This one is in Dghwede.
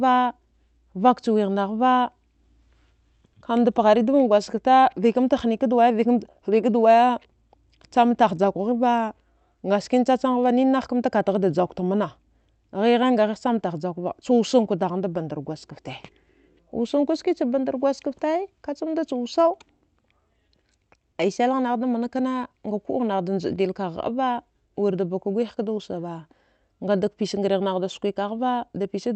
naghva vachwighnaghva kamda pghari dvan gwadjgafte vikamta hnikad waya vikamta hnikad waya chama tahjakwaghva mgasskina chachamaghva nahkamta katghada jaukta managhigha ngaghigh chama tagh jakwva wusankwa daghanda bandar gwadjgafte wusakwaskacha bandar gwaghgafte kachamdacha wusau ai salaghnaghda mana kna nga kuɗaghnaghda njaədilka ghdava wirda baka gwih kdausaba ngadag pisbgrighnaghda skwikava dapisadwigha